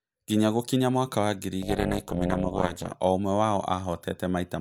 Ngiya gũkinya mwaka wa ngiri igĩrĩ na ikũmi na mugwanja, o-ũmwe wao ahoteete maita